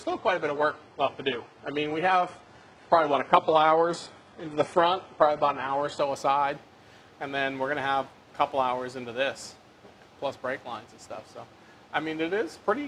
still quite a bit of work left to do. I mean, we have probably, what, a couple hours into the front, probably about an hour or so aside, and then we're going to have a couple hours into this, plus brake lines and stuff. So, I mean, it is pretty